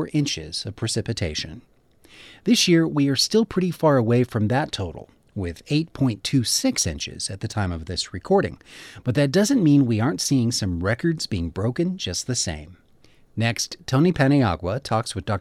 inches of precipitation. This year, we are still pretty far away from that total, with 8.26 inches at the time of this recording, but that doesn't mean we aren't seeing some records being broken just the same. Next, Tony Paniagua talks with Dr.